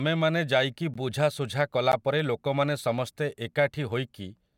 ଆମେମାନେ ଯାଇକି ବୁଝା ସୁଝା କଲା ପରେ ଲୋକମାନେ ସମସ୍ତେ ଏକାଠି ହୋଇକି